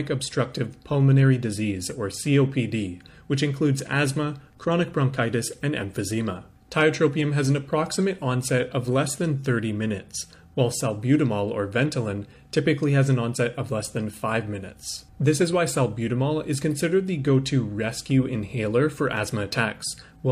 obstructive pulmonary disease or COPD, which includes asthma, chronic bronchitis, and emphysema. Tiotropium has an approximate onset of less than 30 minutes, while salbutamol or Ventolin typically has an onset of less than 5 minutes. This is why salbutamol is considered the go-to rescue inhaler for asthma attacks, while